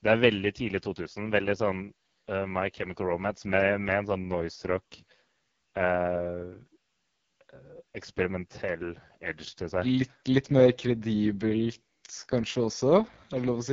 Det er veldig tidlig 2000. Veldig sånn uh, My Chemical Romance med, med en sånn noise rock uh, eksperimentell edge til seg. Litt, litt, mer kredibelt kanskje også, er det lov å si?